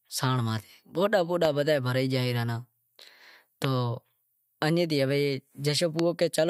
تو ایئں تھی کہ